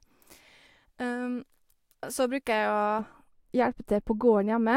Så bruker jeg å hjelpe til på gården hjemme.